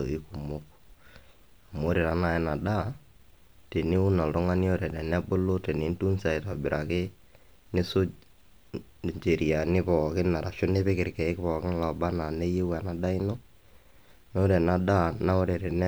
kumok amu ore taa nai ena daa teniun oltung'ani ore tenebulu tenintunza aitobiraki, nisuj ncheriani pookin arashu nipik irkeek pookin looba naa neyeu ena daa ino, naa ore daa naa ore teneeku